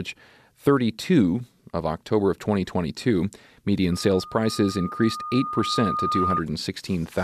32 of October of 2022. Median sales prices increased 8% to $216,000.